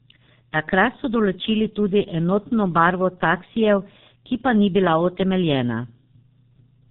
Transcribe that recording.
Takrat so določili tudi enotno barvo taksijev, ki pa ni bila utemeljena.